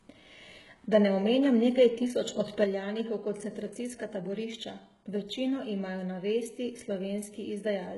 Da ne omenjam nekaj tisoč odpeljanih v koncentracijska taborišča, večino imajo na vesti slovenski izdajalci.